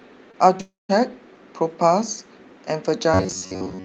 Accucheck Propass and Vagisil